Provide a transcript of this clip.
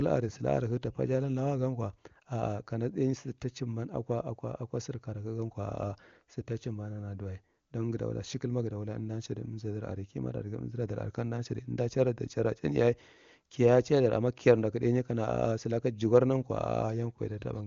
are sala are kagta paji alanluwayankwa a’a kawa ɗai sata cimban akwa, akwa sarkarakagankwa a’a, ad a duwa. Don gadawula mshikal are, gada wula amdu msadan. Kimaɗu aregi amda cadan, jara janye kiyaye a ceyadar. Amma kiyar mdaku ɗainya a’a salaka jigwarni, a’a saluki jigwarnankwo, a’a, yankwo ita taba